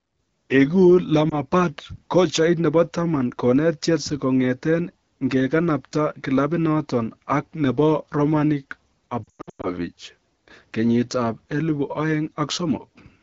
Igu Lamapard kochait nebo taman konet Chelsea kong'eten ingekanapta kilabit noton ak nebo Romanik Abramovich 2003.